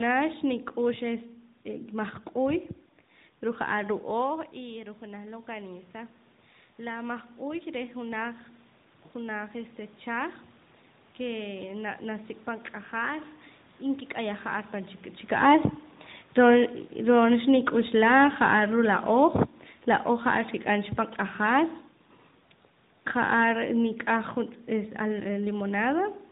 Ro'na xnik'ux este mahk'uy ruu' ja'ar ruu' ooj y ruu' janaj longaniiza la mahk'uy re' junaj junaj este chaj ke na nasik' pan q'ajas y nkik'ayaj ja'ar pan pan chika'al ro'na xnik'ux laa ja'ar ruu' la ooj la ooj ja'ar kik'amcha pan q'ajas ja'ar nik'aj juntz'ep al limonada